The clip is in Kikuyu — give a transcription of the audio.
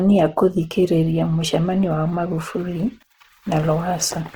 kuthikĩrĩria mũcemanio wa Maghufuli na Lowassa